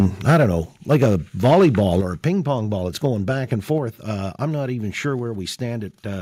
I don't know, like a volleyball or a ping pong ball. It's going back and forth. Uh, I'm not even sure where we stand at